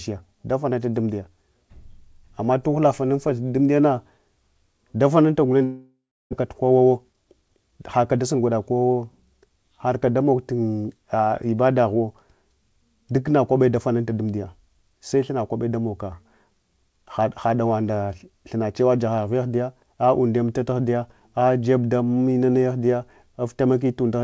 dafanata dumdiya amma tuhula fanu nfach ɗumɗiyana dafanunta gulenya kowawo hakadasun gwada kowawo, hadka damog ibaɗahun duknakwabe dafanunta amdiya, se thunna kwabe damagka hadanwagh ndacewa thumna jahave ahdiya ah’unde mutata ahdiya, ah jeb dun minanaya ahdiya aftaimake tunda